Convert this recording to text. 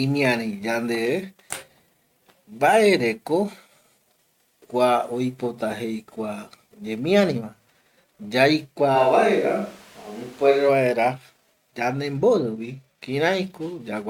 imiari yande mbaereko kua oipota jei kua ñemiariva, yaikua vaera jare ipuere vaera yande mborivi kiraiko